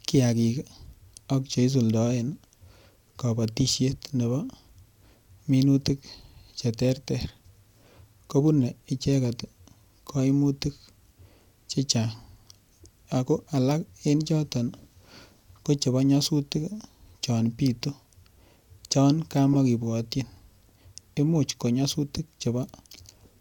kiyakik ak cheisuldoen kabatishet nebo minutik cheterter kobunei icheget kaimutik chechang' ako alak en chotok ko chebo nyosutik chon bitu chon kamakebwotchin imuuch ko nyasutik chebo